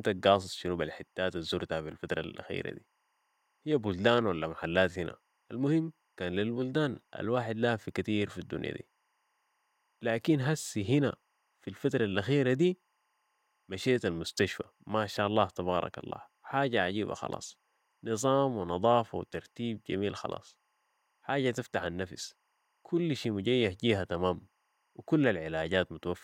فهمتك قاصد شنو بالحتات الزرتها في الفترة الأخيرة دي ، هي بلدان ولا محلات هنا المهم كان للبلدان الواحد لافي كتير في الدنيا دي. لكن هسي هنا في الفترة الأخيرة دي مشيت المستشفى ماشاء الله تبارك الله حاجة عجيبة خلاس نظام و نضافة و ترتيب جميل خلاس ، حاجة تفتح النفس كل شي مجيه جيهة تمام و كل العلاجات متوفره